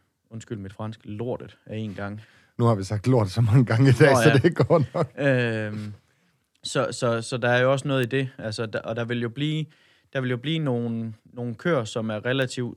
undskyld mit fransk, lortet af en gang. Nu har vi sagt lort så mange gange i dag, Nå, ja. så det går nok. Øhm, så, så, så der er jo også noget i det. Altså, der, og der vil jo blive, der vil jo blive nogle, nogle køer, som er relativt